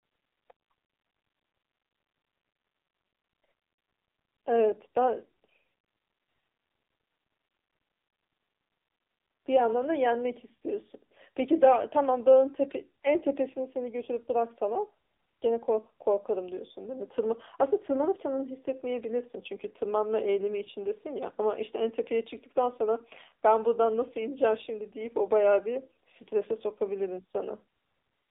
Evet ben Bir yandan da yenmek istiyorsun. Peki dağ, tamam dağın tepe, en tepesini seni götürüp bıraksalar gene kork korkarım diyorsun değil mi? Tırma, aslında tırmanırken onu hissetmeyebilirsin. Çünkü tırmanma eğilimi içindesin ya. Ama işte en tepeye çıktıktan sonra ben buradan nasıl ineceğim şimdi deyip o bayağı bir strese sokabilir insanı.